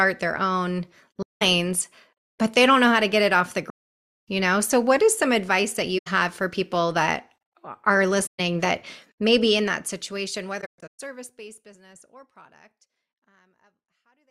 start their own lines, but they don't know how to get it off the you know? So, what is some advice that you have for people that are listening that maybe in that situation, whether it's a service based business or product, um, of how do